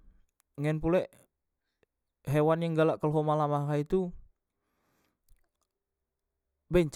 ngen pulek hewan yang galak kleho malam ahay tu bencak